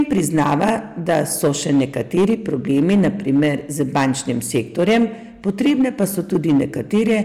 priznava, da so še nekateri problemi, na primer z bančnim sektorjem, potrebne pa so tudi nekatere